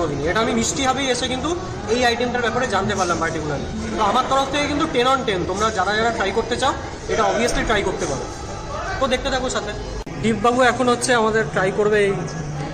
দিনই এটা আমি মিষ্টি হবেই এসে কিন্তু এই আইটেমটার ব্যাপারে জানতে পারলাম পার্টিকুলারলি তো আমার তরফ থেকে কিন্তু টেন অন টেন তোমরা যারা যারা ট্রাই করতে চাও এটা অবভিয়াসলি ট্রাই করতে পারো তো দেখতে থাকো সাথে দীপবাবু এখন হচ্ছে আমাদের ট্রাই করবে এই